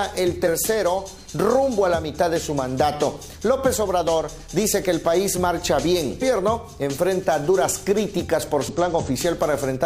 el tercero rumbo a la mitad de su mandato. López Obrador dice que el país marcha bien, pero su gobierno enfrenta duras críticas por su plan oficial para enfrentar